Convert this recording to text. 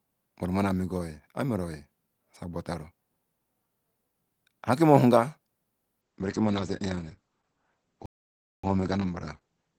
nburuma mego oyi amera oyi nhaki mohega mberika maru ya zaeyin no meganum umbara